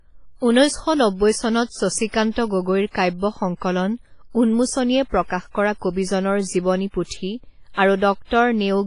ঊনৈছ শ নব্বৈ চনত শশীকান্ত গগৈৰ কাব্য সংকলন উন্মোচনীয়ে প্ৰকাশ কৰা কবিজনৰ জীৱনী পুথি আৰু ডক্টৰ